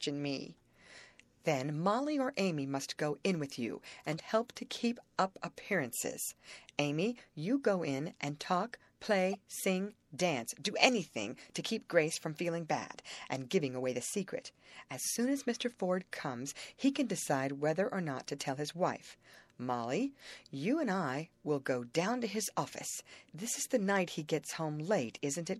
me. Then Molly or Amy must go in with you and help to keep up appearances. Amy, you go in and talk play, sing, dance, do anything to keep Grace from feeling bad and giving away the secret. As soon as Mr. Ford comes, he can decide whether or not to tell his wife. Molly, you and I will go down to his office. This is the night he gets home late, isn't it,